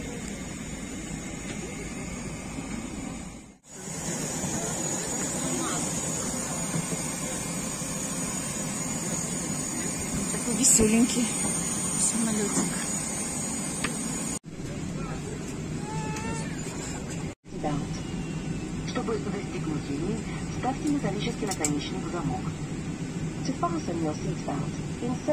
такой веселенький самолетик. Да. Чтобы застегнуть ремень, ставьте металлический наконечник в замок. To fasten your seatbelt, insert